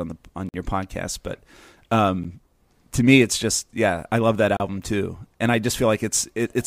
on the on your podcast, but um, to me, it's just yeah, I love that album too, and I just feel like it's it, it's